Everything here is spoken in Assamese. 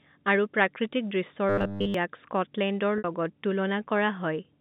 আৰু প্ৰাকৃতিক দৃশ্যৰ বাবে ইয়াক স্কটলেণ্ডৰ লগত তুলনা কৰা হয়।